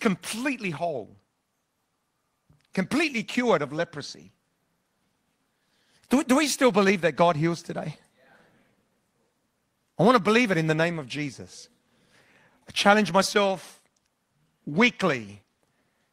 completely whole, completely cured of leprosy. Do, do we still believe that God heals today? I want to believe it in the name of Jesus. I challenge myself weekly